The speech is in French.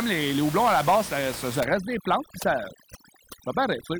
même, les, houblons à la base, ça, reste des plantes, puis ça, ça paraît, tu sais.